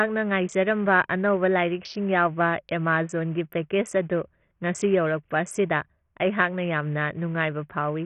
ꯉꯥꯏꯖꯔꯝꯕ ꯑꯅꯧꯕ ꯂꯥꯏꯔꯤꯛꯁꯤꯡ ꯌꯥꯎꯕ ꯑꯦꯃꯖꯣꯟꯒꯤ ꯄꯦꯀꯦꯖ ꯑꯗꯨ ꯉꯁꯤ ꯌꯧꯔꯛꯄ ꯑꯁꯤꯗ ꯑꯩꯍꯥꯛꯅ ꯌꯥꯝꯅ ꯅꯨꯡꯉꯥꯏꯕ ꯐꯥꯎꯋꯤ ꯫